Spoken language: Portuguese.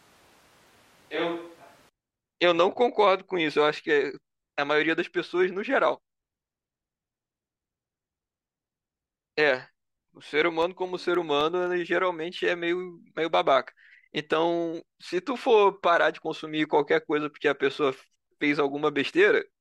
Eu Eu não concordo com isso. Eu acho que é, a maioria das pessoas, no geral, é. O ser humano, como ser humano, ele geralmente é meio, meio babaca. Então, se tu for parar de consumir qualquer coisa porque a pessoa fez alguma besteira,